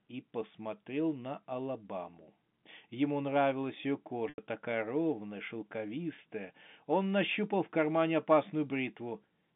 и посмотрел на Алабаму. Ему нравилась ее кожа, такая ровная, шелковистая. Он нащупал в кармане опасную бритву.